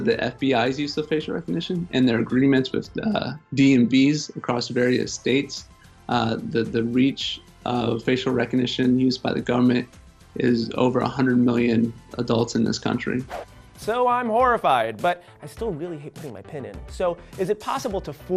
the FBI's use of facial recognition and their agreements with uh, DMVs across various states. Uh, the, the reach of facial recognition used by the government is over 100 million adults in this country. So I'm horrified, but I still really hate putting my pin in. So is it possible to